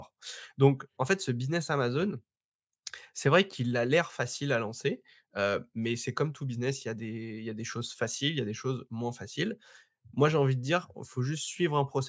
mort. Donc, en fait, ce business Amazon, c'est vrai qu'il a l'air facile à lancer, euh, mais c'est comme tout business, il y, a des, il y a des choses faciles, il y a des choses moins faciles. Moi, j'ai envie de dire, il faut juste suivre un